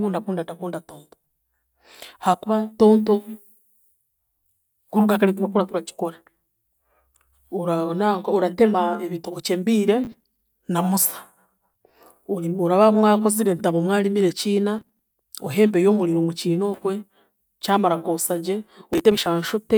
agu ndakunda, ndakunda tonto. Hakuba tonto, kuruga kare twatuba turakikora. Ora- Orananka oratema ebiitookye embiire na musa, ori- oraba mwakozire entabo mwarimire ekiina, ohembeyo omuriro mukiina okwe, kyamara kwosa gye oreete ebishansha oteyo,